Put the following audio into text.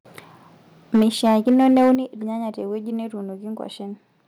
Meishaakino neuni irnyanya te wueji netuunieki nkuashen.